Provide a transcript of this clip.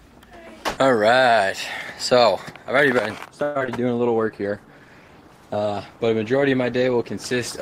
All right. So I've already been started doing a little work here. Uh, but a majority of my day will consist